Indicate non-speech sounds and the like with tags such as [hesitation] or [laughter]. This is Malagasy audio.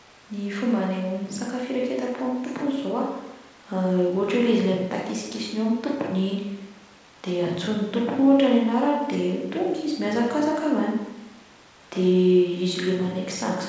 Ny fomba hanehoan'ny saka firaiketam-po amin'ny tompony izao a, [hesitation] ohatra hoe le izy 'lay mitakisikisina eo amin'ny tompony iny, de antsoin'ny tompony ohatra ny anarany de tonga izy mihazakazaka avy any, de izy le manaiky